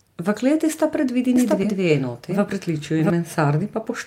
V kleti sta predvideni dve v pritličju in mansardi pa po